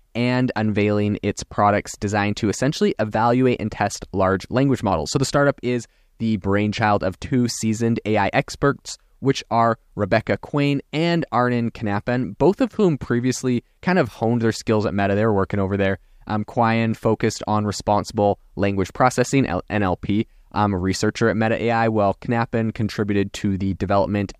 and unveiling its products designed to essentially evaluate and test large language models. So the startup is the brainchild of two seasoned AI experts, which are Rebecca Quain and Arnon Knappen, both of whom previously kind of honed their skills at Meta. They were working over there. Um, Quain focused on responsible language processing, NLP, I'm a researcher at Meta AI. Well, Knappen contributed to the development